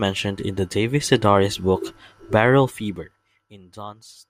mentioned in the David Sedaris book "Barrel Fever", in "Don's